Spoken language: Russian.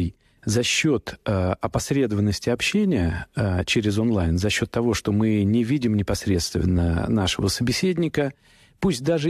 за счет э, опосредованности общения э, через онлайн, за счет того, что мы не видим непосредственно нашего собеседника, пусть даже